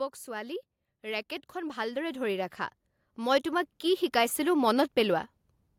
ছোৱালী। ৰেকেটখন ভালদৰে ধৰি ৰাখা। মই তোমাক কি শিকাইছিলো মনত পেলোৱা।